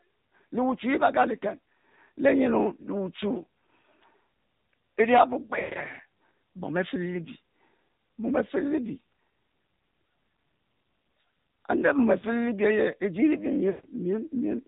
wochuyi be galiken lenyinu? le wuchu e'ri abo gbede bom befe le’ libie, mum a'fe le li bie ende mum a'fe lélibie a'yee iji e ri miem miem miem